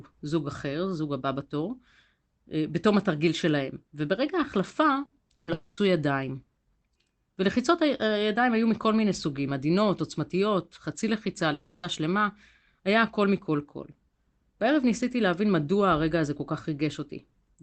זוג אחר, זוג הבא בתור, אה, בתום התרגיל שלהם. וברגע ההחלפה, הם ידיים. ולחיצות אה, הידיים היו מכל מיני סוגים, עדינות, עוצמתיות, חצי לחיצה, שלמה, היה הכל מכל כל. בערב ניסיתי להבין מדוע הרגע הזה כל כך ריגש אותי.